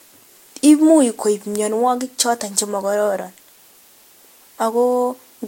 imuch koib mionuokik choton chemokororon ako